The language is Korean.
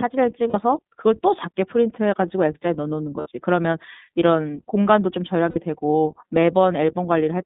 사진을 찍어서 그걸 또 작게 프린트해가지고 액자에 넣어놓는 거지. 그러면 이런 공간도 좀 절약이 되고 매번 앨범 관리를 할